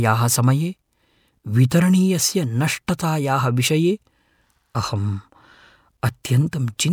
समये वितरणीयस्य नष्टतायाः विषये अहं अत्यन्तं